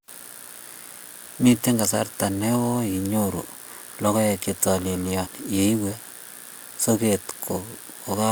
mito kasarta neoo inyoru logoek che talilen ya iwe soket ko